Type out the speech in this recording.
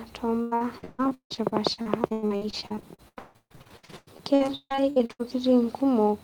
toombaa napashpasha emaisha . Keetae ntokitin kumok